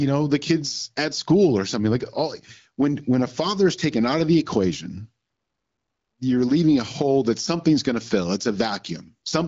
know, the kids at school or something like all when when a father is taken out of the equation, you're leaving a hole that something's going to fill. It's a vacuum. Something's